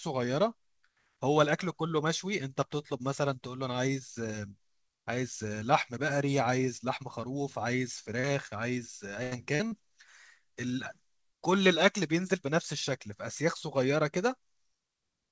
صغيرة هو الاكل كله مشوي انت بتطلب مثلا تقول له انا عايز آه، عايز آه، لحم بقري عايز لحم خروف عايز فراخ عايز آه، ايا كان ال... كل الاكل بينزل بنفس الشكل في اسياخ صغيرة كده